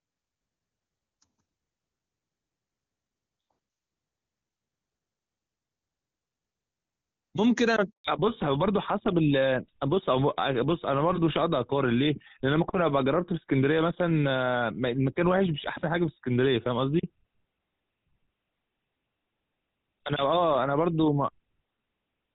ممكن انا بص هو برضه حسب ال آه، بص أو- آه، بص انا برضه مش هقدر اقارن ليه؟ لان انا ممكن ابقى جربت في اسكندريه مثلا آه، المكان وحش مش احسن حاجه في اسكندريه فاهم قصدي؟ انا اه انا برضه ما-